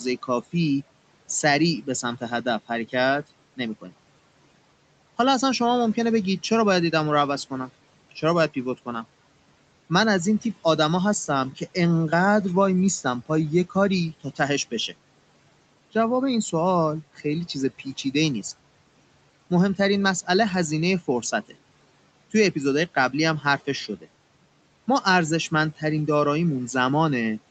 کافی سریع به سمت هدف حرکت نمی کنید. حالا اصلا شما ممکنه بگید چرا باید ایدم رو عوض کنم؟ چرا باید پیوت کنم؟ من از این تیپ آدما هستم که انقدر وای میستم پای یه کاری تا تهش بشه. جواب این سوال خیلی چیز پیچیده ای نیست. مهمترین مسئله هزینه فرصته. توی اپیزودهای قبلی هم حرفش شده. ما ارزشمندترین داراییمون زمانه